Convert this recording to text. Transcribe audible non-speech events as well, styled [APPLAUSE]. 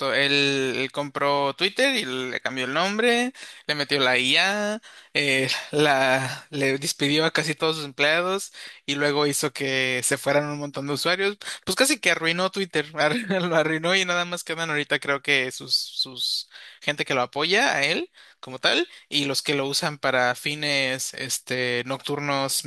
Él, él compró Twitter y le cambió el nombre, le metió la IA, eh, la, le despidió a casi todos sus empleados y luego hizo que se fueran un montón de usuarios. Pues casi que arruinó Twitter, [LAUGHS] ar- lo arruinó y nada más quedan ahorita creo que sus, sus gente que lo apoya a él como tal y los que lo usan para fines este, nocturnos